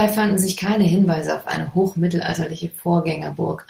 fanden sich keine Hinweise auf eine hochmittelalterliche Vorgängerburg